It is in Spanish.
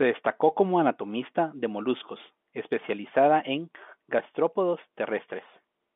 destacó como anatomista de moluscos, especializada en gastrópodos terrestres.